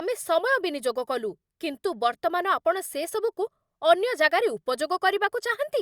ଆମେ ସମୟ ବିନିଯୋଗ କଲୁ, କିନ୍ତୁ ବର୍ତ୍ତମାନ ଆପଣ ସେସବୁକୁ ଅନ୍ୟ ଜାଗାରେ ଉପଯୋଗ କରିବାକୁ ଚାହାଁନ୍ତି?